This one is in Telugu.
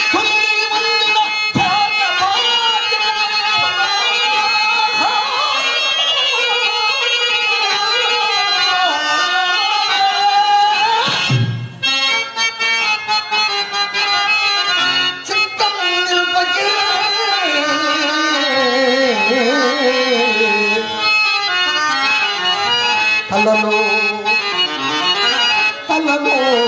కలలో కలలో